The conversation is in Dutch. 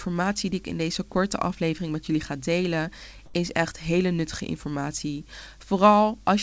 informatie die ik in deze korte aflevering met jullie ga delen is echt hele nuttige informatie. Vooral als